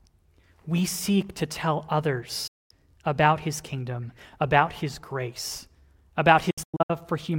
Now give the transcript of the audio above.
we seek to tell others about his kingdom, about his grace, about his love for